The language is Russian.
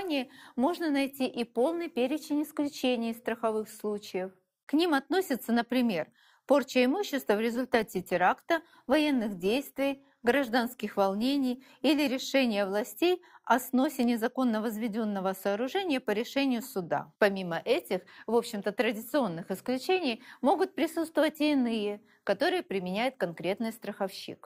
можно найти и полный перечень исключений страховых случаев. К ним относятся, например, Порча имущества в результате теракта, военных действий, гражданских волнений или решения властей о сносе незаконно возведенного сооружения по решению суда. Помимо этих, в общем-то, традиционных исключений могут присутствовать и иные, которые применяет конкретный страховщик.